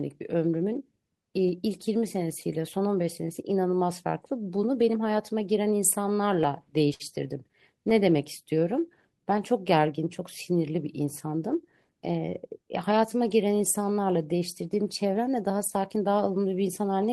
bir ömrümün e, ilk 20 senesiyle son 15 senesi inanılmaz farklı. Bunu benim hayatıma giren insanlarla değiştirdim. Ne demek istiyorum? Ben çok gergin, çok sinirli bir insandım. E, hayatıma giren insanlarla değiştirdiğim çevremle daha sakin, daha ılımlı bir insan haline